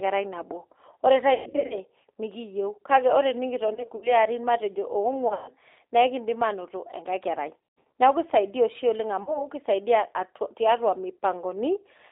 nabo ore taisere mikiyieu kake tenikiyoni irkulie arin ong'uan naa ekidim anoto enkae kerai neeku kisaidia oshi oleng amu tiatua